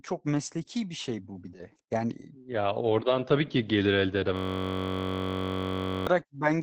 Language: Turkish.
çok mesleki bir şey bu bir de. Yani ya oradan tabii ki gelir elde edemez. olarak ben